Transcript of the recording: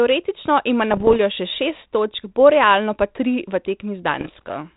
Teoretično ima na voljo še šest točk, bolj realno pa tri v tekmi z Dansko.